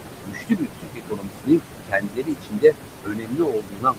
Güçlü bir Türk ekonomisinin kendileri içinde önemli olduğuna vurgu